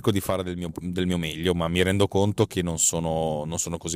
di fare del mio, del mio meglio, ma mi rendo conto che non sono, non sono così